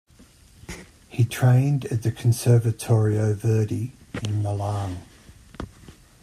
He trained at the Conservatorio Verdi in Milan.